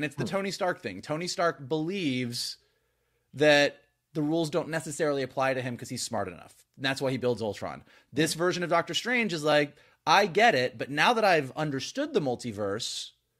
and it's the hmm. Tony Stark thing. Tony Stark believes that the rules don't necessarily apply to him because he's smart enough. And that's why he builds Ultron. This hmm. version of Doctor Strange is like, I get it, but now that I've understood the multiverse